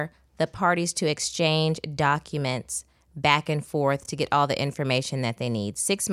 the parties to exchange documents back and forth to get all the information that they need, six